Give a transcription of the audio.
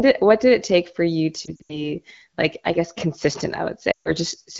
did what did it take for you to be like I guess consistent, I would say, just